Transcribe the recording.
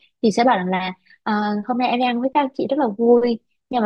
chị sẽ bảo rằng là "Ờ, hôm nay em đi ăn với các chị rất là vui nhưng mà